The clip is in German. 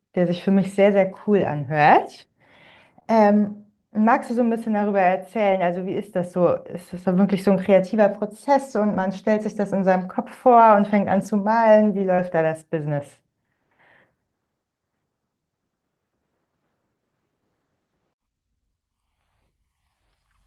der sich für mich sehr, sehr cool anhört. Ähm, magst du so ein bisschen darüber erzählen? Also wie ist das so? Ist das so wirklich so ein kreativer Prozess und man stellt sich das in seinem Kopf vor und fängt an zu malen? Wie läuft da das Business?